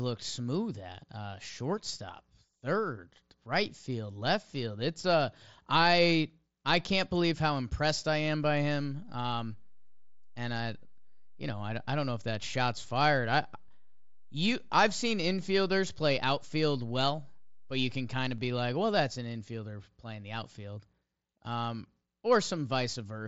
looked smooth at. Uh, shortstop, third, right field, left field. It's a. Uh, I I can't believe how impressed I am by him. Um, and I, you know, I, I don't know if that shot's fired. I you I've seen infielders play outfield well, but you can kind of be like, well, that's an infielder playing the outfield. Um, or some vice versa.